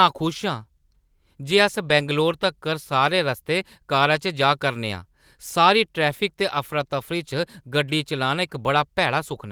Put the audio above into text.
नाखुश आं जे अस बैंगलोर तक्कर सारे रस्तै कारा च जा करने आं। सारी ट्रैफिक ते अफरातफरी चा गड्डी चलाना इक बड़ा भैड़ा सुखना